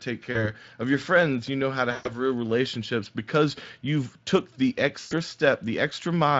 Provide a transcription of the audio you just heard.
take care of your friends. You know how to real relationships because you've took the extra step, the extra mile